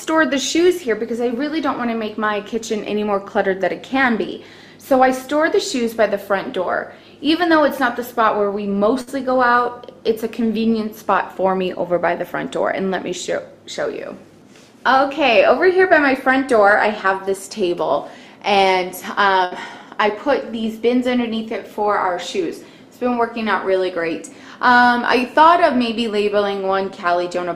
store the shoes here because I really don't want to make my kitchen any more cluttered than it can be. So I store the shoes by the front door. Even though it's not the spot where we mostly go out, it's a convenient spot for me over by the front door. And let me show, show you. Okay, over here by my front door, I have this table. And um, I put these bins underneath it for our shoes. It's been working out really great. Um, I thought of maybe labeling one Callie, Jonah,